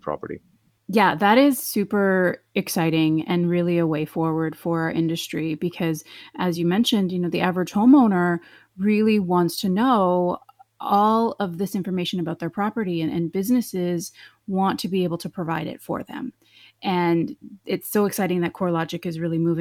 property yeah, that is super exciting and really a way forward for our industry because as you mentioned, you know, the average homeowner really wants to know all of this information about their property and, and businesses want to be able to provide it for them. And it's so exciting that CoreLogic is really moving